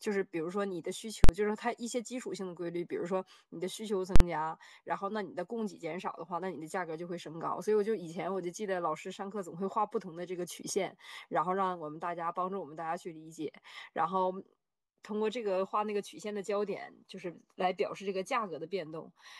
就是比如说你的需求，就是它一些基础性的规律，比如说你的需求增加，然后那你的供给减少的话，那你的价格就会升高，所以我就以前我就记得老师上课总会画不同的这个曲线，然后让我们大家帮助我们大家去理解。然后通过这个画那个曲线的焦点，就是来表示这个价格的变动。